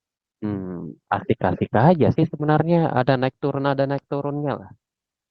Hmm, asik-asik aja sih sebenarnya. Ada naik turun, ada naik turunnya lah.